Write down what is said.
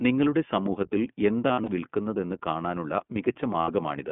നിങ്ങളുടെ സമൂഹത്തിൽ എന്താണ് വിൽക്കുന്നതെന്ന് കാണാനുള്ള മികച്ച മാർഗമാണിത്.